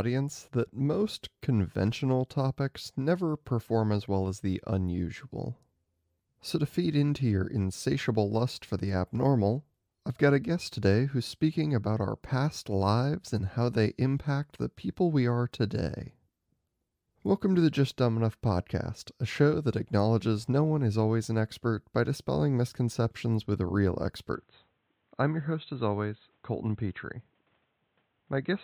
audience that most conventional topics never perform as well as the unusual. So, to feed into your insatiable lust for the abnormal, I've got a guest today who's speaking about our past lives and how they impact the people we are today. Welcome to the Just Dumb Enough podcast, a show that acknowledges no one is always an expert by dispelling misconceptions with real experts. I'm your host, as always, Colton Petry. My guest